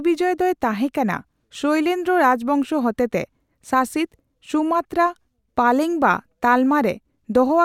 Srivijaya ᱫᱚᱭ ᱛᱟᱸᱦᱮ ᱠᱟᱱᱟ ᱥᱚᱭᱞᱮᱱᱫᱨᱚ ᱨᱟᱡᱵᱚᱝᱥᱚ ᱦᱚᱛᱮᱛᱮ ᱥᱟᱥᱤᱛ ᱥᱩᱢᱟᱛᱨᱟ ᱯᱟᱞᱮᱝᱵᱟ ᱛᱟᱞᱢᱟ ᱨᱮ ᱫᱚᱦᱚ